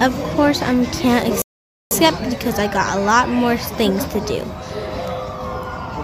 Of course, I can't accept because I got a lot more things to do.